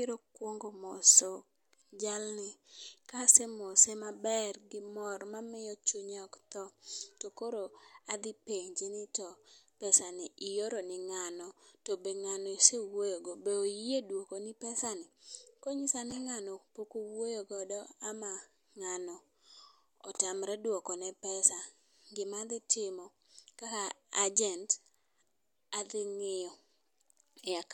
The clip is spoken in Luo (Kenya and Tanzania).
kwongo moso jalni. Kasemose maber gi mor mamiyo chunye ok tho , to koro adhi penje ni to pesa ni ioro ne ng'ano to be ng'ano isewuoyo go, be oyie jduoko ni pesa no. Konyisa ni ng'ano pok owuoyo godo ama ngano otamre pesa, gimadhi timo ka agent adhi ng'iyo e